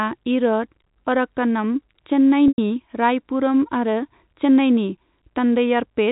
इर'द, अराक्क'नम, चेन्नाइनि रायपुरम आरो चेन्नाइनि तन्डैयारपेट,